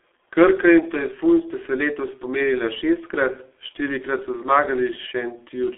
Krka in Tajfun sta se letos pomerila šestkrat, štirikrat so zmagali Šentjurčani.